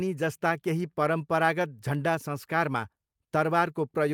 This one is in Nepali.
जस्ता केही परम्परागत झन्डा संस्कारमा तरवारको प्रयोग